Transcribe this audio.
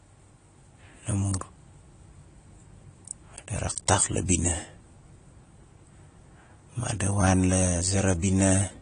lamur madi raktak la bina madi wan la zera bina